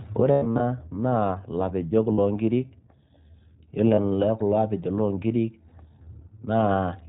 ore ena naa ilapejok loonkiri yiolo ele kulo apejok loonkiri naa